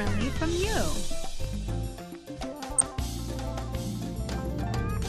differently from you.